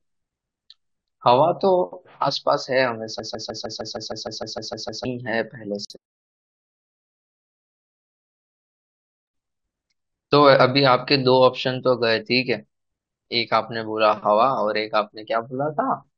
हवा तो आसपास है हमेशा है पहले से तो अभी आपके दो ऑप्शन तो गए ठीक है एक आपने बोला हवा और एक आपने क्या बोला था